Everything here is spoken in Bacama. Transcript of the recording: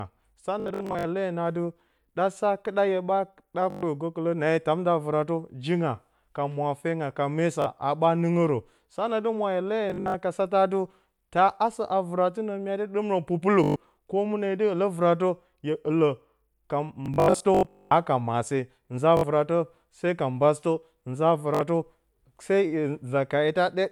sa na dɨ mo ye leyə a nə sata tɨ ɗa sa kɨɗa hye ɓa ɗa gəkələ na yə tamdə a vɨratə jinga ka mwate nga ka mesa ha ɓa nɨ ngɨrə sa na dɨ mwe hye leyə nə a na sa ta tɨ ta asə a vɨra tɨ nə mya dɨ dɨmə pupulɨk koh mɨnə hye dɨ tlə vɨrə ye ɨlə ka mbastə a ka mase nza vɨratə se ka mbastə nza vɨratə se yə nza hye ta ɗa